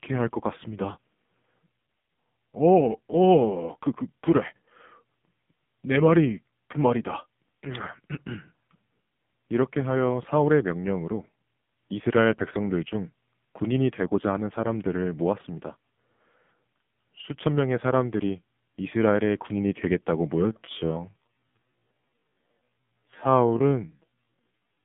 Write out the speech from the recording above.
할 것 같습니다. 어, 어, 그, 그, 그래. 내 말이 그 말이다. 이렇게 하여 사울의 명령으로 이스라엘 백성들 중 군인이 되고자 하는 사람들을 모았습니다. 수천 명의 사람들이 이스라엘의 군인이 되겠다고 모였죠. 사울은